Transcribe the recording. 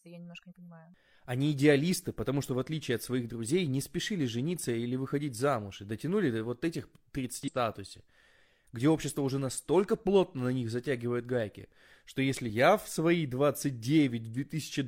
я немножко не понимаю. Они идеалисты, потому что в отличие от своих друзей не спешили жениться или выходить замуж и дотянули до вот этих 35-36 лет в этом статусе, где общество уже настолько плотно на них затягивает гайки, что если я в свои 29 в